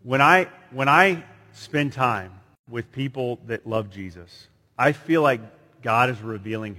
when I, when I spend time with people that love Jesus, I feel like God is revealing